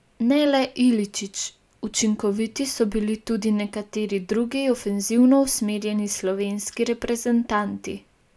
Ne le Iličić, učinkoviti so bili tudi nekateri drugi ofenzivno usmerjeni slovenski reprezentanti.